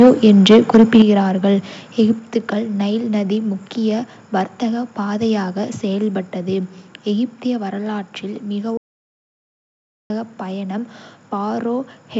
என்று குறிப்பிடுகிறார்கள்.எகிப்துக்குள், நைல் நதி முக்கிய வர்த்தகப் பாதையாகச் செயல்பட்டது. எகிப்திய வரலாற்றில் மிகவும் பயணம் ஃபாரோ